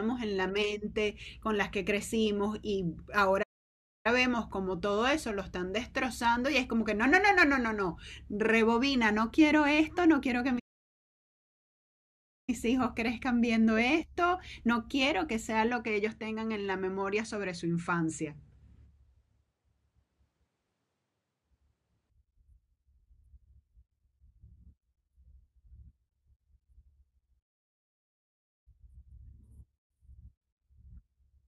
en la mente, con las que crecimos, y ahora vemos como todo eso lo están destrozando, y es como que no, no, no, no, no, no, no, rebobina, no quiero esto, no quiero que mis hijos crezcan viendo esto, no quiero que sea lo que ellos tengan en la memoria sobre su infancia.